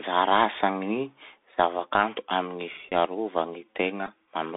gn'anjara asa gny zava-kanto amy gny fiarova gny tegna manoka.